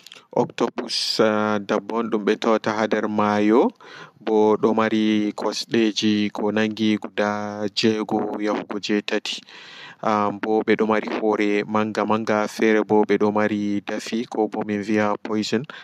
Oktopus dabbawa on ɗum ɓe tawata haa nder mayo bo ɗo maari kosdeji konangi guda jego yahugo jetati ɓe ɓe ɗo mari hoore manga manga fere bo ɓe ɗo mari dafi ko bo min wi'a poison.